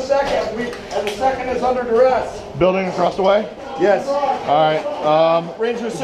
second. We, and the second is under duress. Building across the way? Yes. All right. Um, Ranger six,